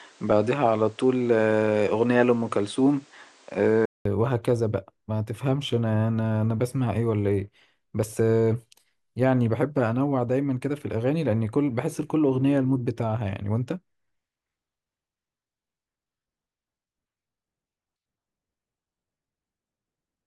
بعديها على طول آه، اغنيه لام كلثوم آه، وهكذا بقى ما تفهمش انا انا انا بسمع ايه ولا ايه بس آه، يعني بحب انوع دايما كده في الاغاني لان كل بحس لكل اغنيه المود بتاعها يعني وانت